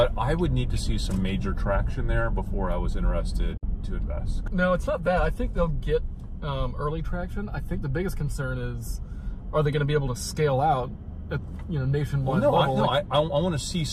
but I would need to see some major traction there before I was interested to invest. No, it's not bad. I think they'll get um, early traction. I think the biggest concern is, are they going to be able to scale out at, you know nationwide well, no, level? I, no, I, I, want to see